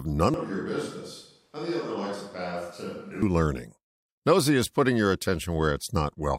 none of your business, and the other lights a path to new learning. Nosy is putting your attention where it's not